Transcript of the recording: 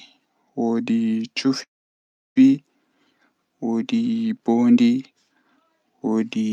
o wala ceede konde o yahan o nanga